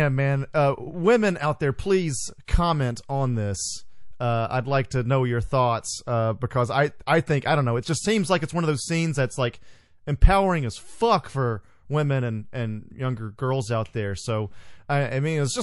damn, man. Uh, women out there, please comment on this. Uh, I'd like to know your thoughts uh, because I, I think, I don't know, it just seems like it's one of those scenes that's like empowering as fuck for women and, and younger girls out there. So, I, I mean, it's